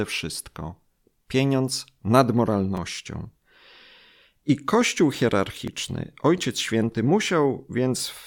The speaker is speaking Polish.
wszystko, pieniądz nad moralnością. I Kościół hierarchiczny, Ojciec Święty, musiał więc w